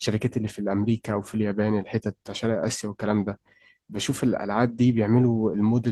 الشركات اللي في امريكا وفي اليابان الحتت بتاع شرق اسيا والكلام ده بشوف الالعاب دي بيعملوا المودلز